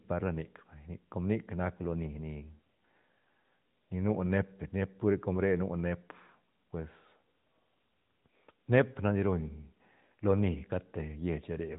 par ra nic vay com nic nac loni ni nu neep- neep com re nu neep pues neep nac ni ruñ loni cat te lleiche re